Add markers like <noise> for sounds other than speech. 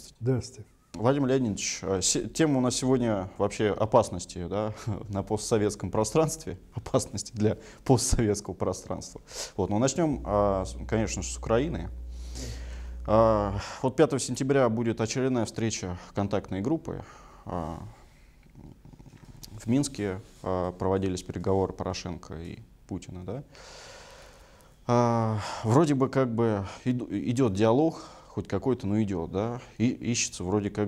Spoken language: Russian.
Здравствуйте. Владимир Леонидович, э, тема у нас сегодня вообще опасности да, <laughs> на постсоветском пространстве, <laughs> опасности для постсоветского пространства. Вот, но ну, начнем, а, конечно же, с Украины. А, вот 5 сентября будет очередная встреча контактной группы а, в Минске э, проводились переговоры Порошенко и Путина, да, э, вроде бы как бы идет диалог, хоть какой-то, но идет, да, и ищется вроде как